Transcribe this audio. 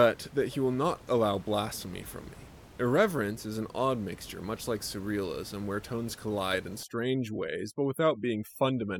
but that he will not allow blasphemy from me. Irreverence is an odd mixture, much like surrealism, where tones collide in strange ways, but without being fundamental